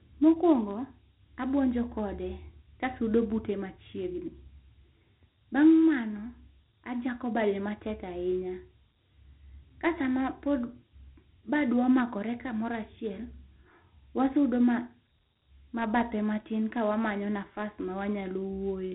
mokuongo, abuinjo kode, ka asudo bute mavchiegni, namg mano ajako bade matek ahin ya. ka sa ma pod badwa omakore ka moro avhiel wasude bathe matin ka wamanyo nafs matin ma wanya wuoyo